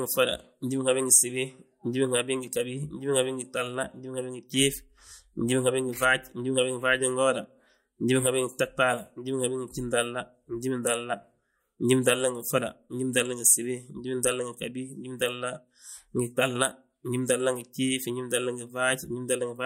ngi ffoda njiminhabingi gsibi, njiminhabi ngi ghabi, niminhabi ngi gtahla, njiminhabi ngi gjiif, njiminhabi ngi faaj, njiminhabi ngi faajingooda, njiminhabi ngi gtahtaala, njiminhabi ngi gjintahla, njimintahla ngi ffoda, njimintahla ngi gsibi, njimintahla ngi ghabi, njimintahla ngi gtahla, njimintahla ngi gjiif, njimintahla ngifaaj, njimintahla